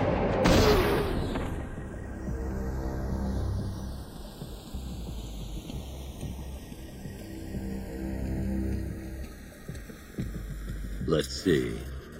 Let's see.